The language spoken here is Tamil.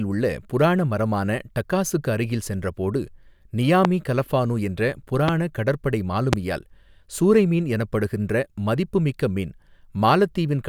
உள்ள புராண மரமான டகாஸுக்கு அருகில் சென்ற போடு நியாமி கலஃபானு என்ற புராண கடற்படை மாலுமி யால் சூறை மீன் எனப்படுகின்ற மதிப்பு மிக்க மீன் மாலத்தீவின்